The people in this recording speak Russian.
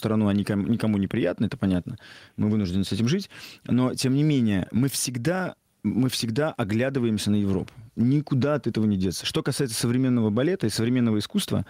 страну, они никому неприятны, это понятно, мы вынуждены с этим жить, но, тем не менее, мы всегда, мы всегда оглядываемся на Европу, никуда от этого не деться. Что касается современного балета и современного искусства,